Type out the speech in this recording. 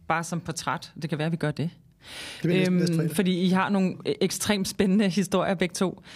bare som portræt. Det kan være, at vi gør det. det øhm, næste, fordi I har nogle øh, ekstremt spændende historier begge to.